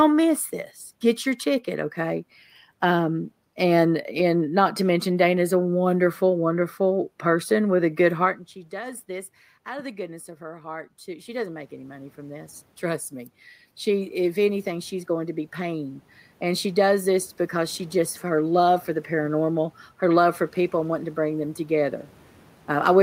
don't miss this get your ticket okay um and and not to mention Dana's a wonderful wonderful person with a good heart and she does this out of the goodness of her heart too she doesn't make any money from this trust me she if anything she's going to be paying and she does this because she just her love for the paranormal her love for people and wanting to bring them together uh, I wish